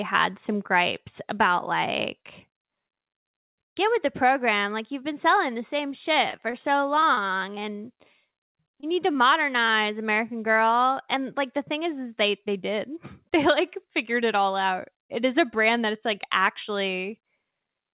had some gripes about, like, get with the program. Like, you've been selling the same shit for so long. And, you need to modernize American Girl. And like the thing is, is they they did. they like figured it all out. It is a brand that it's like actually